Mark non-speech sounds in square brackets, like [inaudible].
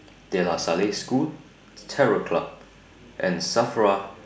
De La Salle School [unintelligible] Terror Club and SAFRA